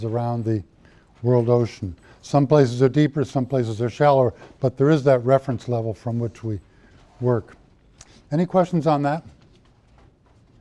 around the world ocean. Some places are deeper, some places are shallower, but there is that reference level from which we work. Any questions on that?